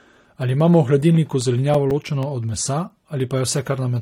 Ali imamo v hladilniku zelenjavo ločeno od mesa ali pa je vse kar